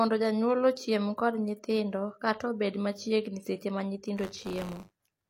mondo janyuol ochiem kod nyithindo, kata obed machiegni seche ma nyithindo chiemo.